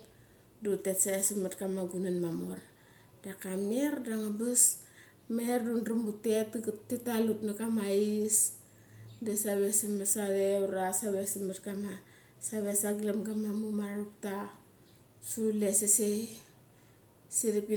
da utet samat kama gunan ma mor. Daka mir da angabas, mer da undram utet, ti tall ut nakama ais, da save samat kama muma ropta, sa chule sesei siri